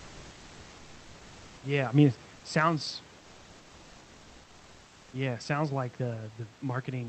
Yeah, I mean, it sounds. Yeah, sounds like the the marketing